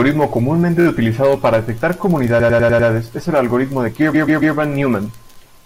algoritmo comúnmente utilizado para detectar comunidades es el algoritmo Girvan–Newman.